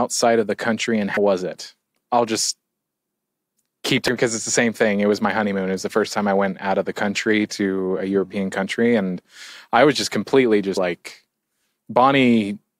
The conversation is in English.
outside of the country and was it? I'll just keep talking because it's the same thing. It was my honeymoon. It was the first time I went out of the country to a mm-hmm. European country. And I was just completely just like, Bonnie